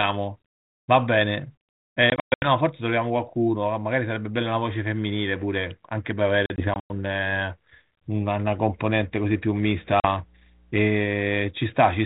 Va bene. Eh, vabbè, no, forse troviamo qualcuno. Ah, Magari sarebbe bella una voce femminile pure, anche per avere, diciamo, un, eh, una, una componente così più mista. Eh, ci sta, ci